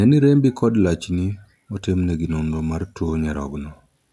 ni rembi kod lachni otimnegi nonro mar tuo nyarogno.